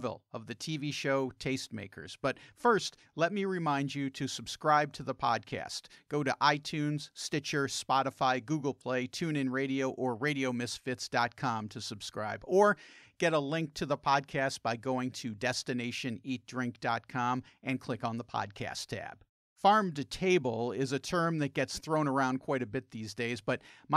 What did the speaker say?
Neville of the TV show Tastemakers. But first, let me remind you to subscribe to the podcast. Go to iTunes, Stitcher, Spotify, Google Play, TuneIn Radio, or RadioMisfits.com to subscribe. Or get a link to the podcast by going to DestinationEatDrink.com and click on the podcast tab farm to table is a term that gets thrown around quite a bit these days, but my